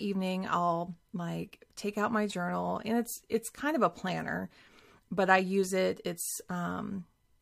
evening I'll like take out my journal and it's it's kind of a planner, but I use it. It's um